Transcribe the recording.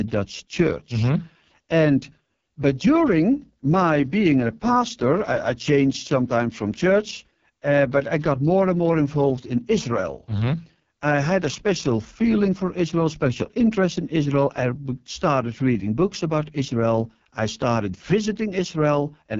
a Dutch church. Mm-hmm. And but during my being a pastor, I, I changed sometimes from church, uh, but I got more and more involved in Israel. Mm-hmm. I had a special feeling for Israel, special interest in Israel. I started reading books about Israel. I started visiting Israel, and